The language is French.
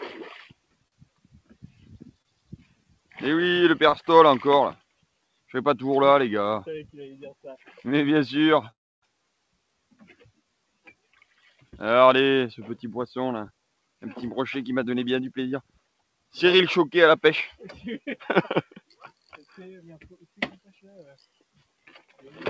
Et eh oui, le perstol encore là. Je serai pas toujours là, les gars. Mais bien sûr. allez, ce petit poisson là. Un petit brochet qui m'a donné bien du plaisir. Cyril choqué à la pêche.